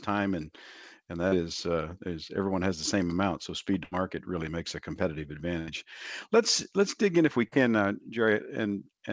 time and and that is uh, is everyone has the same amount. So speed to market really makes a competitive advantage. Let's let's dig in if we can, uh, Jerry, and